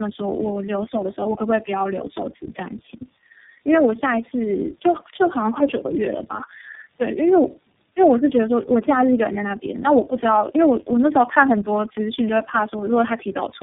们说，我留守的时候，我可不可以不要留守只站亲？因为我下一次就就好像快九个月了吧？对，因为我因为我是觉得说，我假日一个人在那边，那我不知道，因为我我那时候看很多资讯，就会怕说，如果他提早出